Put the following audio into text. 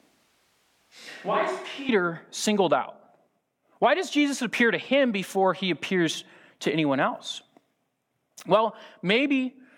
Why is Peter singled out? Why does Jesus appear to him before he appears to anyone else? Well, maybe